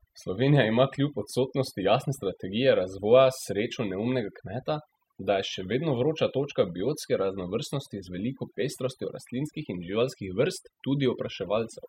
Slovenija ima kljub odsotnosti jasne strategije razvoja srečo neumnega kmeta, da je še vedno vroča točka biotske raznovrstnosti z veliko pestrostjo rastlinskih in živalskih vrst, tudi opraševalcev.